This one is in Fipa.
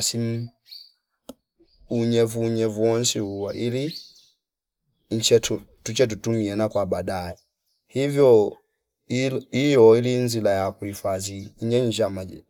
pasim unyevu unyevu wonsi uwaili inchetu tucha tutumia na kwa baadae ivo ili iyoili inzila ya kuifadhi injizshama